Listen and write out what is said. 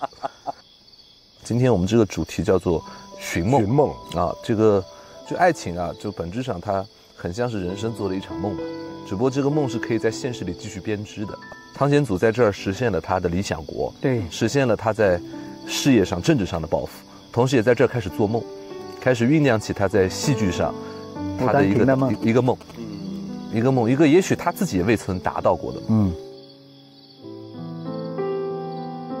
今天我们这个主题叫做寻梦，寻梦啊，这个就爱情啊，就本质上它很像是人生做的一场梦只不过这个梦是可以在现实里继续编织的。汤显祖在这儿实现了他的理想国，对，实现了他在事业上、政治上的抱负，同时也在这儿开始做梦，开始酝酿起他在戏剧上他的一个一个梦，一个梦，一个也许他自己也未曾达到过的梦。